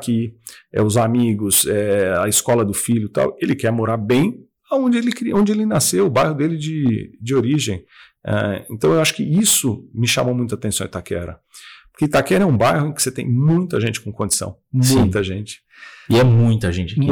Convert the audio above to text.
aqui, é, os amigos, é, a escola do filho tal. Ele quer morar bem onde ele, onde ele nasceu, o bairro dele de, de origem. É, então eu acho que isso me chamou muita atenção Itaquera. Porque Itaquera é um bairro em que você tem muita gente com condição. Muita Sim. gente. E é muita gente aqui.